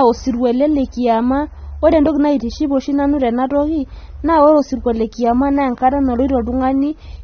osirua ele lekiama, ore entoki naitiship oshi nanu, tenatoki. naa ore osirua le kiama naa enkata naloito oltungani,